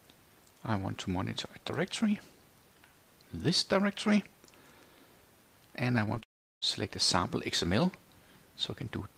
I want to monitor a directory, this directory, and I want select a sample XML so I can do